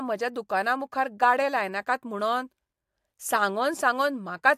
म्हाज्या दुकानामुखार गाडे लायनाकात म्हुणोन? सांगोन सांगोन म्हाकाच